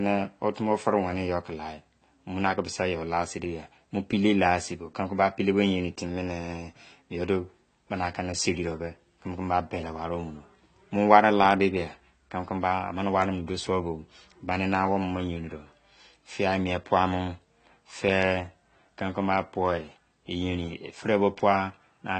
kini wo timi wo firi weni yi yo ki la emi. Muna kini bisi yo la sin de bia, mu pelei la sin bo. Kini-kimi ba pelei be yerin timi ne, biyo duo, mina kina seri do be, kimi-kimi ba beli wari o mu. Mu wari, la de bia, kimi-kimi ba amini wari duo suo bo, bani eni awou mini yerin do. Fiyai mien puamo, fi. Kimi-kimi ba powei, eyerin. E firi yo duo pua eyi bo, i ba